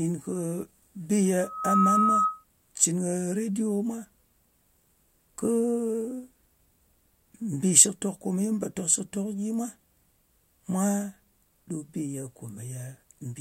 bi ye gha man mwa, cɨn kɨ rediwo mwa, kɨ mbì shìktok kome ye mun pò tòk kɨ shɨktok gyi mwa, mwa ɗo bi ye komeye